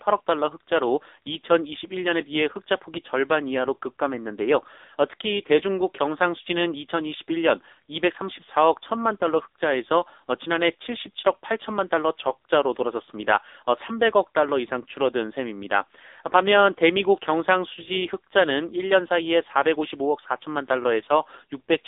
달러 흑자로 2021년에 비해 흑자 폭이 절반 이하로 급감했는데요. 어, 특히 대중국 경상수지는 2021년 234억 1천만 달러 흑자에서 어, 지난해 77억 8천만 달러 적자로 돌아섰습니다. 300억 어, 달러 이상 줄어든 셈입니다. 반면 대미국 경상수지 흑자는 1년 사이에 455억 4천만 달러에서